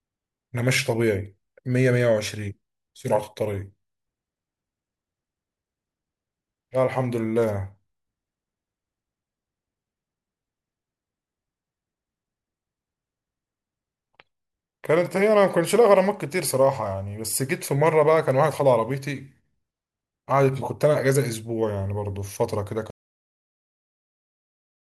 انا ماشي طبيعي 100 120 سرعه الطريق لا الحمد لله كانت هي انا ما كنتش لاقي غرامات كتير صراحه يعني بس جيت في مره بقى كان واحد خد عربيتي قعدت كنت انا اجازه اسبوع يعني برضه في فتره كده كان